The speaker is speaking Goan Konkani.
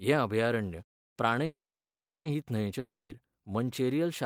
हें अभयारण्य, प्राणहित न्हंयचे मंचेरियल